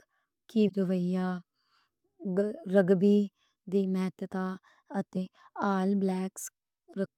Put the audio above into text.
کیوی رویہ، رگبی دی مہتا اتے آل بلیکس